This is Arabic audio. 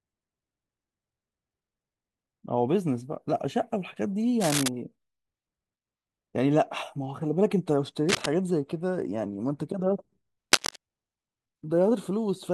هو بيزنس بقى لا شقة والحاجات دي يعني يعني لا ما هو خلي بالك انت لو اشتريت حاجات زي كده يعني ما انت كده ضيعت ضيعت الفلوس